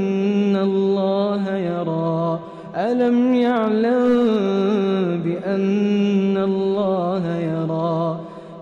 الله يرى ألم يعلم بأن الله يرى